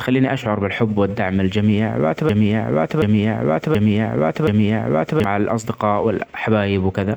تخليني أشعر بالحب والدعم من الجميع. وأعتبر مع الأصدقاء والحبايب وكذا.